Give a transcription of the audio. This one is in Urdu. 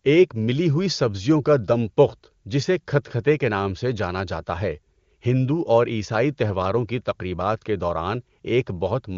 ایک ملی ہوئی سبزیوں کا دم پخت، جسے کھتکھتے کے نام سے جانا جاتا ہے، ہندو اور عیسائی تہواروں کی تقریبات کے دوران ایک بہت